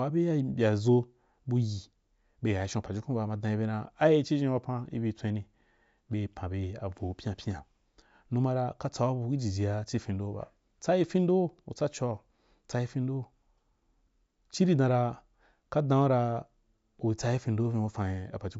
waa be ya mbyaʒo bu yii be ya shon pajukun ba huan be dan yi be dan be ci ʒhen wapan i bi tsweni be pan be ba vo pyma pyima numara ka tsaubu wajifia ci fin dou ba tsayi findou u tsa coa, tsayi findou ciri dam ra u tsayi findoi ciri dan ra u tsayi findou vin u fan pajukun